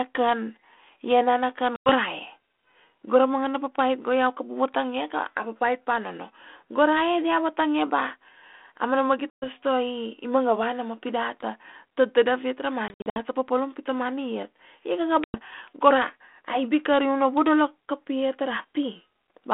kan, i enana kan rae. Go ra manga na papait go iau kabu vatang ia ka, a papait pa nono. Go rae dia a vatangia ba a mana magit store i manga vana ma pi data tad-tadav iat ra money, data papalum pi ta money iat. Ia kaka ba go ra aibika ari u na vodolo kapia ta ra pi, ba